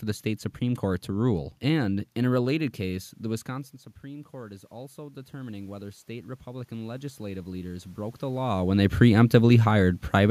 the state Supreme Court to rule. And, in a related case, the Wisconsin Supreme Court is also determining whether state Republican legislative leaders broke the law when they preemptively hired private